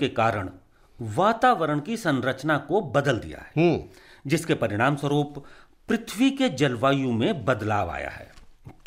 के कारण वातावरण की संरचना को बदल दिया है हम्म। जिसके परिणाम स्वरूप पृथ्वी के जलवायु में बदलाव आया है